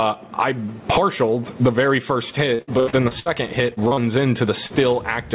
uh, I partialed the very first hit, but then the second hit runs into the still active